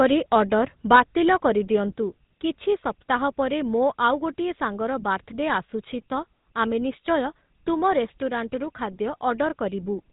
Order ବାତିଲ କରିଦିଅନ୍ତୁ । କିଛି ସପ୍ତାହ ପରେ ମୋ' ଆଉ ଗୋଟିଏ ସାଙ୍ଗର ବାର୍ଥଡେ ଆସୁଛି ତ, ଆମେ ନିଶ୍ଚୟ ତୁମ ରେଷ୍ଟୁରାଣ୍ଟରୁ ଖାଦ୍ୟ ଅର୍ଡ଼ର କରିବୁ